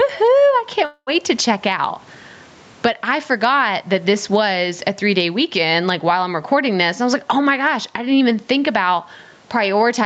I can't wait to check out. But I forgot that this was a three day weekend, like while I'm recording this. I was like, oh my gosh, I didn't even think about prioritizing